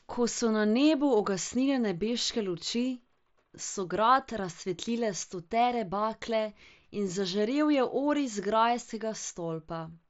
Ko so na nebu ugasnile nebeške luči, so grad razsvetlile stotere bakle in zažarel je oris grajskega stolpa.